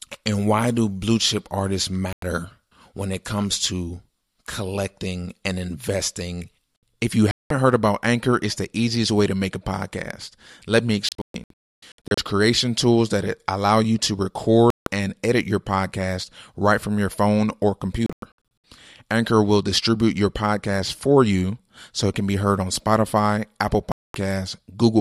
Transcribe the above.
and why do blue chip artists matter when it comes to collecting and investing if you haven't heard about Anchor, it's the easiest way to make a podcast. Let me explain. There's creation tools that allow you to record and edit your podcast right from your phone or computer. Anchor will distribute your podcast for you so it can be heard on Spotify, Apple Podcasts, Google